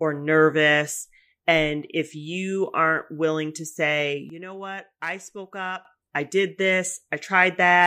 or nervous and if you aren't willing to say, you know what? I spoke up. I did this. I tried that.